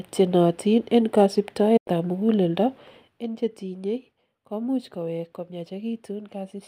chenootin en kosibtoet ab muguleldo en chetinyei komuch kowek komiachekitun